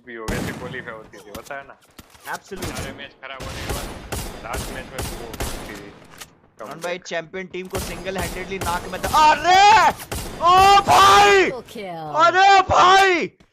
भी हो थी ना एब्सोल्युटली सारे मैच खराब होने के बाद लास्ट मैच में वो भाई चैंपियन टीम को सिंगल हैंडेडली नाक में अरे ओ भाई अरे भाई